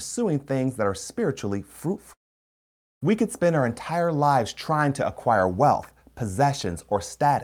pursuing things that are spiritually fruitful? We could spend our entire lives trying to acquire wealth, possessions, or status,